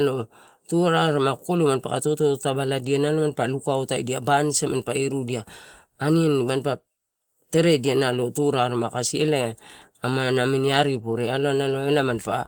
turarema kokoleu mampaka totoru tavaladia nalo mampa lukautadia, banisia mampa iru dia aniani mampa teredia, nalo turarema, nalo kasi amana amini aripure alae elai mampa